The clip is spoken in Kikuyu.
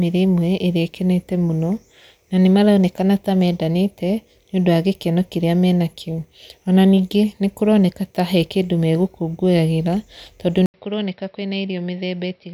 ĩmwe ĩrĩa ĩkenete mũno, na nĩ maronekana ta mendanĩte nĩ ũndũ wa gĩkeno kĩrĩa menakĩo. Ona ningĩ nĩ kũroneka ta he kĩndũ megũkũngũyagĩra, tondũ nĩ kũrokneka kwĩna irio mĩthemba